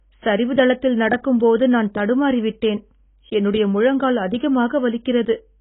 சரிவுதளத்தில் நடக்கும்போது நான் தடுமாறிவிட்டேன். என்னுடைய முழங்கால் அதிகமாக வலிக்கிறது.